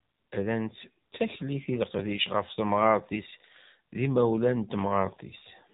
Rran-tt d taklit i leqdic ɣef temɣart-is d yimawlan n temɣart-is.